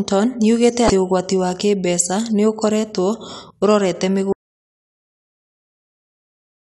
yugĩte atĩ ũgwati wa kĩĩmbeca nĩ ũkoretwo ũrorete mĩgũnda